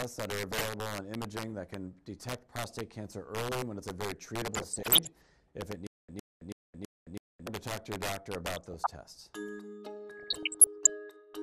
that are available and imaging that can detect prostate cancer early when it's a very treatable stage if it needs important to talk to your doctor about those tests.